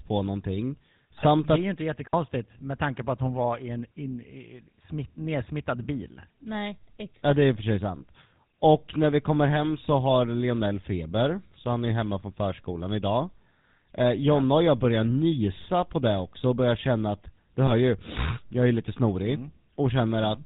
på någonting. Samt det är ju inte jättekonstigt med tanke på att hon var i en in, i, smitt, nedsmittad bil. Nej, exakt. Ja det är i och för sig sant. Och när vi kommer hem så har Lionel feber, så han är ju hemma från förskolan idag. Eh, Jonna och jag börjar nysa på det också och börjar känna att, du hör ju, jag är lite snorig, mm. och känner att,